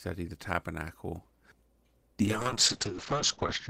study the tabernacle? the answer to the first question,